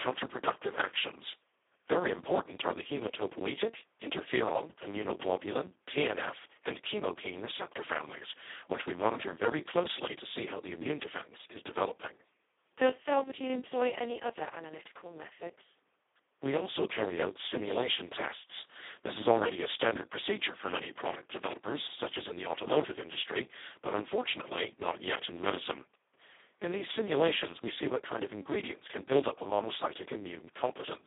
counterproductive actions. Very important are the hematopoietic, interferon, immunoglobulin, TNF, and chemokine receptor families, which we monitor very closely to see how the immune defense is developing. Does Salvagene employ any other analytical methods? We also carry out simulation tests. This is already a standard procedure for many product developers, such as in the automotive industry, but unfortunately not yet in medicine. In these simulations, we see what kind of ingredients can build up a monocytic immune competence.